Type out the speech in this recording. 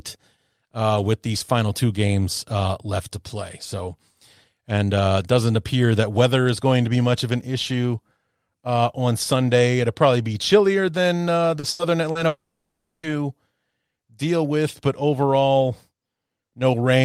uh, with these final two games uh, left to play. So and uh, doesn't appear that weather is going to be much of an issue uh, on Sunday. It'll probably be chillier than uh, the Southern Atlanta to deal with, but overall, no rain,